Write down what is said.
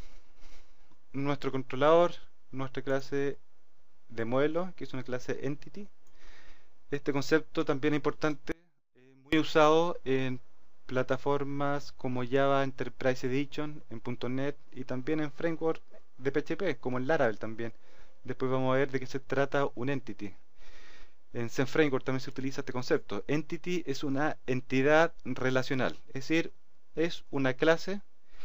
nuestro controlador, nuestra clase de modelo, que es una clase entity. Este concepto también es importante, usado en plataformas como Java Enterprise Edition, en .NET y también en framework de PHP, como en Laravel también. Después vamos a ver de qué se trata un entity. En Zen también se utiliza este concepto. Entity es una entidad relacional, es decir, es una clase